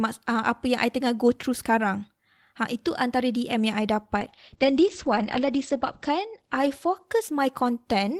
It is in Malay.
uh, apa yang I tengah go through sekarang. Ha, itu antara DM yang I dapat. Dan this one adalah disebabkan I focus my content